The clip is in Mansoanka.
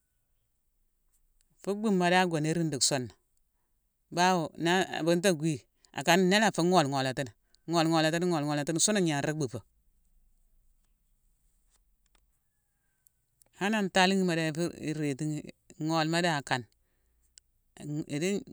buhuma dane goo nérine di soonna. Bao na-a abunta gwii, akane néla fu ghol-ghola tini ghol-ghola tini ghol-ghola tini, soonna gnaringui buhufo. hanan ntaliyima ifu- yi rétighi, ngholma da akane. An-idi